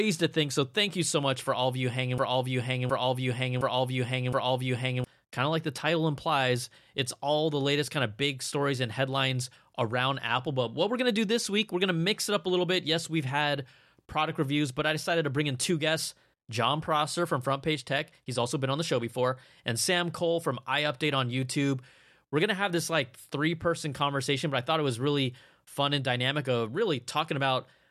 to think. So, thank you so much for all of you hanging kind of like the title implies. It's all the latest kind of big stories and headlines around Apple. But what we're going to do this week, we're going to mix it up a little bit. Yes, we've had product reviews, but I decided to bring in two guests Jon Prosser from Front Page Tech. He's also been on the show before, and Sam Kohl from iUpdate on YouTube. We're gonna have this like three person conversation, but I thought it was really fun and dynamic of really talking about